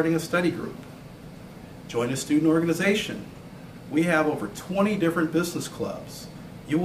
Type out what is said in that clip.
a study group? Join a student organization. We have over 20 different business clubs. You will